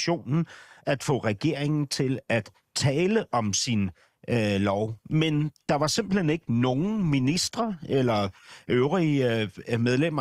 at få regeringen til at tale om sin øh, øh, lov. Men der var simpelthen ikke nogen ministre eller øvrige øh, medlemmer